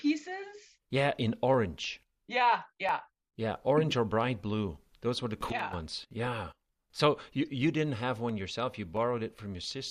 earpieces. Yeah, in orange. Yeah, yeah. Yeah, orange or bright blue. Those were the cool yeah. ones. Yeah. So you you didn't have one yourself. You borrowed it from your sister,